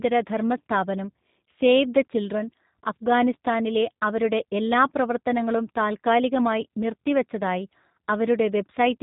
ധര്‍മസ്ഥാപനം, 'Save the Children' അഫ്ഗാനിസ്ഥാനിലെ അവരുടെ എല്ലാ പ്രവർത്തനങ്ങളും താൽക്കാലികമായി നിർത്തിവച്ചതായി അവരുടെ വെബ്‌സൈറ്റിലെ